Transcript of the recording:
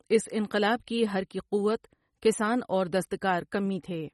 اس انقلاب کی حرکی قوت کسان اور دستکار کمی تھے۔